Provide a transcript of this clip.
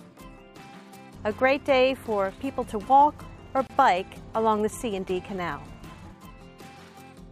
A great day for people to walk or bike along the C&D Canal.